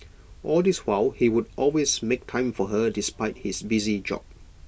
all this while he would always make time for her despite his busy job